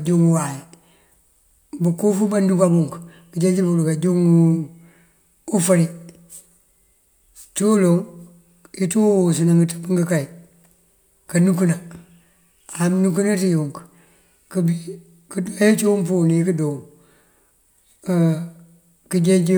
kanjúŋ uway. Bënkuf bandunka bunk kënjeej bël kanjúŋ ufëri. Tí wuloŋ kënţú uwus ná ngëţëb ngënkay kanunkëna. Amënukënët yunk këbí ee cí umpúun uwí këndoon kënjeej